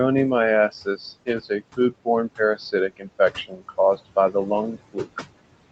Paragonimiasis is a food-borne parasitic infection caused by the lung fluke.